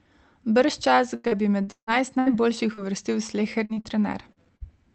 Bržčas ga bi med dvanajst najboljših uvrstil sleherni trener.